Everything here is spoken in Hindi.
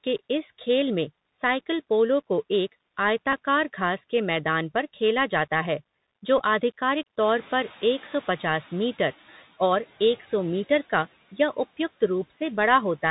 के इस खेल में साइकिल पोलो को एक आयताकार घास के मैदान पर खेला जाता है जो आधिकारिक तौर पर एक सौ पचास मीटर और एक सौ मीटर का या उपयुक्त रूप से बड़ा होता